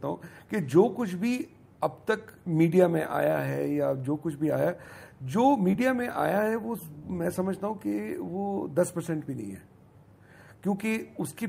हूँ कि जो कुछ भी अब तक मीडिया में आया है या जो कुछ भी आया जो मीडिया में आया है वो मैं समझता हूँ कि वो दस परसेंट भी नहीं है क्योंकि उसके